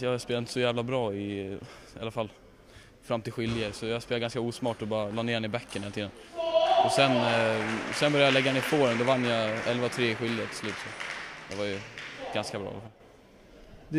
jag spelade inte så jävla bra i, i alla fall fram till skiljer så jag spelade ganska osmart och bara la ner den i bäcken hela tiden. Och sen, eh, sen började jag lägga den i fåren, då vann jag 11-3 i skiljer till slut. Så det var ju ganska bra i alla fall.